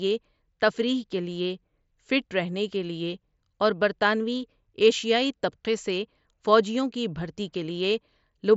تفریح کے لیے، فٹ رہنے کے لیے اور برطانوی ایشیائی طبقے سے فوجیوں کی بھرتی کے لیے